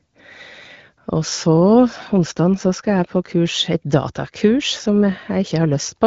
Og så, onsdagen så skal jeg på kurs, et datakurs som jeg ikke har lyst på,